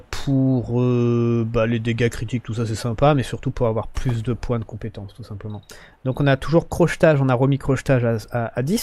pour bah, les dégâts critiques, tout ça c'est sympa, mais surtout pour avoir plus de points de compétence tout simplement. Donc on a toujours crochetage, on a remis crochetage à, à, 10,